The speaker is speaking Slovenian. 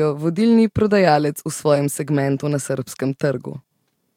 vodilni prodajalec v svojem segmentu na srbskem trgu.